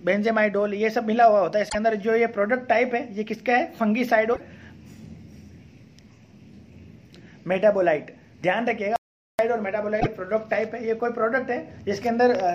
बेंजेमाइडोल ये सब मिला हुआ होता है इसके अंदर जो ये प्रोडक्ट टाइप है ये किसका है फंगीसाइड मेटाबोलाइट ध्यान रखिएगा फंगीसाइड और मेटाबोलाइट ये प्रोडक्ट टाइप है ये कोई प्रोडक्ट है जिसके अंदर